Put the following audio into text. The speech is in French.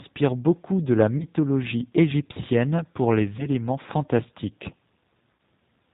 s'inspire beaucoup de la mythologie égyptienne pour les éléments fantastiques.